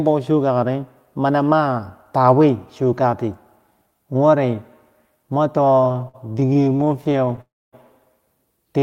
bau nanyendi mini a ma twabiuti chokati, dike mu fiya mani a ma tuwati